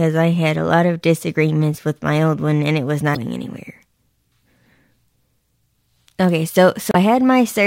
I had a lot of disagreements with my old one and it was not going anywhere. Okay, so so I had my